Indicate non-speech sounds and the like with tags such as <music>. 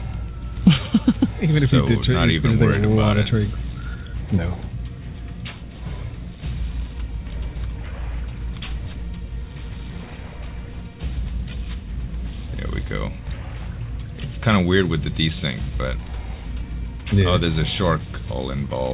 <laughs> even if so did trick, not even worried a lot of tricks. No. There we go. It's kind of weird with the desync, but yeah. Oh, there's a shark all involved.